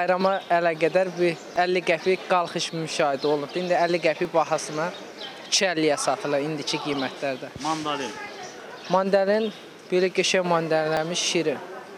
bayrama əlaqədar bir 50 qəpik qalxış müşahidə olundu. İndi 50 qəpik bahasına 2.50-yə satılır indiki qiymətlərdə. Mandalin. Mandalin belə qəşəng mandalinlərimiz şirin.